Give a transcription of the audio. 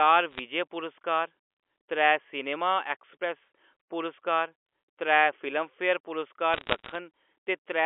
चार विजय पुरस्कार, त्रै सिनेमा एक्सप्रेस पुरस्कार, त्रै फिल्मफेयर पुरस्कार दक्खन ते त्रै